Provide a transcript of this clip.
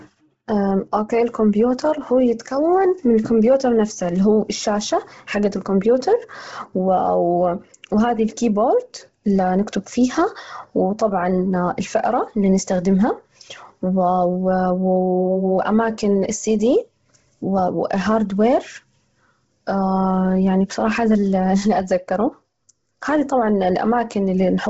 أوكي، الكمبيوتر هو يتكون من الكمبيوتر نفسه اللي هو الشاشة حجت الكمبيوتر، و و وهذي الكيبورد اللي نكتب فيها، وطبعا الفأرة اللي نستخدمها، و و و و و وأماكن السي دي والهارد وير، يعني بصراحة هذا اللي اللي أتذكره، هذي طبعا الأماكن اللي نحط